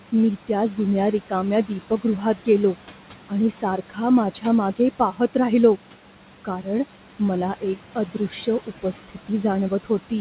मी त्या जुन्या रिकाम्या दीपगृहात गेलो आणि सारखा माझ्या मागे पाहत राहिलो, कारण मला एक अदृश्य उपस्थिती जाणवत होती.